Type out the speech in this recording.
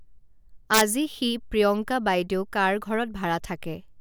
আজি সি প্ৰিয়ংকা বাইদেউ কাৰ ঘৰত ভাড়া থাকে